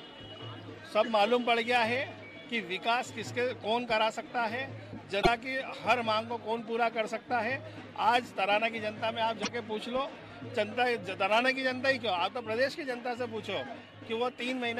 सब मालूम पड़ गया है कि विकास किसके कौन करा सकता है जनता की हर मांग को कौन पूरा कर सकता है आज तराना की जनता में आप जाके पूछ लो जनता तराना की जनता ही क्यों आप तो प्रदेश की जनता से पूछो कि वो तीन महीने